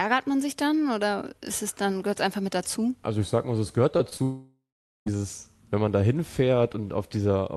Ärgert man sich dann oder ist es dann, gehört es einfach mit dazu? Also ich sag mal so, es gehört dazu. dieses, wenn man da hinfährt und auf dieser, auf